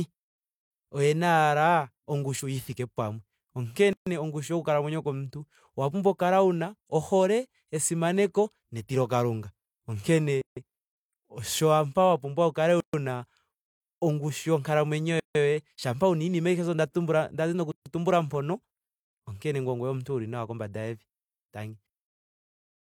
oyena owala ongushu yi thike pamwe. Onkene ongushuu yoku kalamwenyo komuntu. owa pumbwa oku kala wuna ohole. esimaneko. netilo kalunga. Onkene shampa wa pumbwa oku kala wuna ongushu yonkalamwenyo yoye. shampa wuna iinima ayihe mbyoka nda tumbula nda zi noku tumbula mpono. onkene ongoye omunntu wuli nawa kombanda yevi. Tangi